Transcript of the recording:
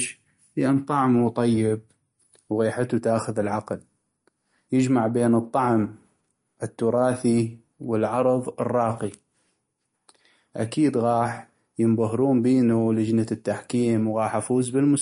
لان طعمو طيب و غيحتو تأخذ العقل ، يجمع بين الطعم التراثي والعرض الراقي ، اكيد غاح ينبهرون بينو لجنة التحكيم وغاح افوز